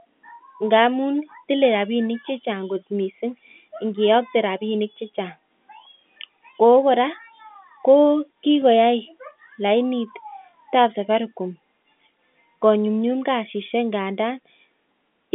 ngamun tilei rapinik chechan'g kot mising ngiyokte rapinik chechan'g. Ako kora ko kikoyai lainitab safaricom konyumnyum kasisiek ngandan